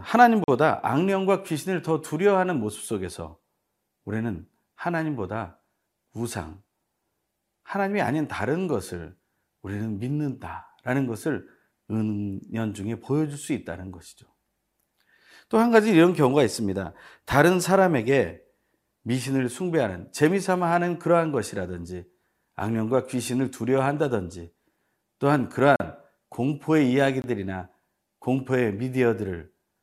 하나님보다 악령과 귀신을 더 두려워하는 모습 속에서 우리는 하나님보다 우상, 하나님이 아닌 다른 것을 우리는 믿는다라는 것을 은연 중에 보여줄 수 있다는 것이죠. 또 한 가지 이런 경우가 있습니다. 다른 사람에게 미신을 숭배하는 재미삼아 하는 그러한 것이라든지 악령과 귀신을 두려워한다든지 또한 그러한 공포의 이야기들이나 공포의 미디어들을